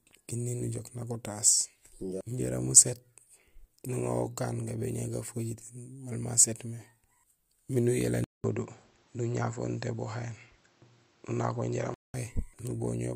kinding nujook nak utaas jaraam uséét, nuŋa wo ukaan gabéñuwar gafojitéén maal mamu ma séét mé miin uyalandi wo do, nuñaaf wo nutééb wo uhayéén. Nunaak wo jaraam uhay, nubooñ wo